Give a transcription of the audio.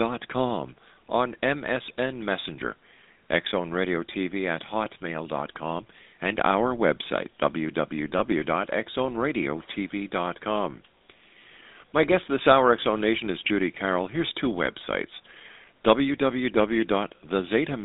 on MSN Messenger, xzoneradiotv at hotmail.com, and our website, www.xzoneradiotv.com. My guest this hour, X Zone Nation, is Judy Carroll. Here's two websites www.thezetamessage.com.